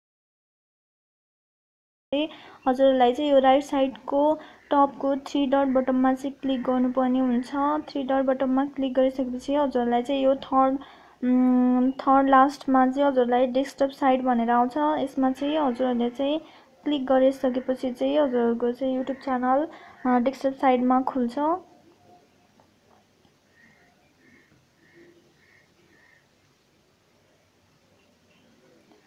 चाहिँ हजुरहरूलाई चाहिँ यो राइट साइडको टपको थ्री डट बटममा चाहिँ क्लिक गर्नुपर्ने हुन्छ थ्री डट बटममा क्लिक गरिसकेपछि हजुरहरूलाई चाहिँ यो थर्ड थर्ड लास्टमा चाहिँ हजुरहरूलाई डेस्कटप साइड भनेर आउँछ यसमा चाहिँ हजुरहरूले चाहिँ क्लिक गरिसकेपछि चाहिँ हजुरहरूको चाहिँ युट्युब च्यानल डेस्कटप साइडमा खुल्छ